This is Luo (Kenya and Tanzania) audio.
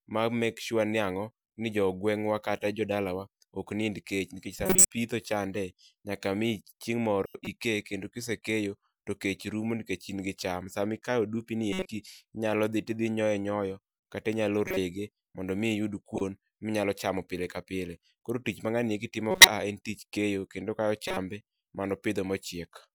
ma make sure ni ang'o? Ni jo gweng'wa kata jo dalawa ok nind kech, nikech samipitho chande nyaka mi chieng' moro ike. Kendo ksekeyo, to kech rumo nikech in gi cham. Samikayo odumbi nieki, inyalo dhi tidhi inyoe nyoyo, kata inyalo rege mondo mi iyud kuon minyalo chamo pile ka pile. Koro tich ma ng'ani eki timo ka en tich keyo kendo okayo chambe manopidho mochiek.